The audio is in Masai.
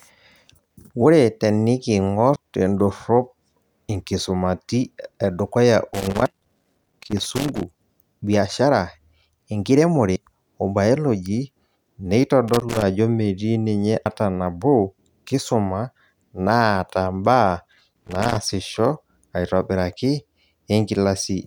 Ore teniking'or tendorrop inkusamiti edukuya ong'uan, kisungu, biashara, enkiremore wobayoloji, neitodolu ajo meeti ninye ata nabo kisuma naata mbaa naasisho aitobiraki enkilasi